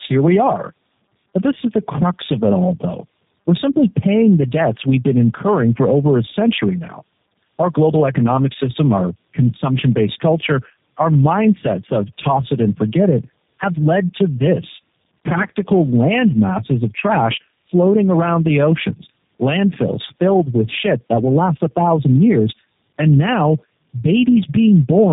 here we are. But this is the crux of it all, though. We're simply paying the debts we've been incurring for over a century now. Our global economic system, our consumption based culture, our mindsets of toss it and forget it have led to this practical land masses of trash floating around the oceans, landfills filled with shit that will last a thousand years, and now babies being born